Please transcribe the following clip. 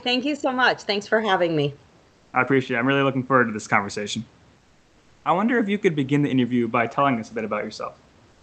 thank you so much. Thanks for having me. I appreciate it. I'm really looking forward to this conversation. I wonder if you could begin the interview by telling us a bit about yourself.